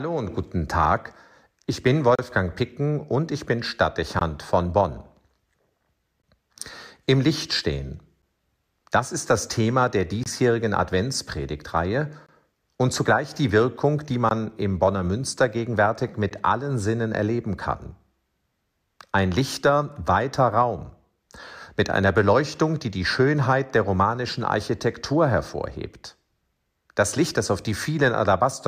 Hallo und guten Tag. Ich bin Wolfgang Picken und ich bin Stadtdechant von Bonn. Im Licht stehen. Das ist das Thema der diesjährigen Adventspredigtreihe und zugleich die Wirkung, die man im Bonner Münster gegenwärtig mit allen Sinnen erleben kann. Ein lichter, weiter Raum mit einer Beleuchtung, die die Schönheit der romanischen Architektur hervorhebt das Licht, das auf die vielen